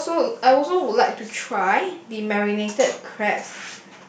also I also would like to try the marinated crabs